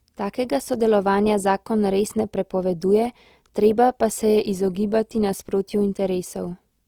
Takega sodelovanja zakon res ne prepoveduje, treba pa se je izogibati nasprotju interesov.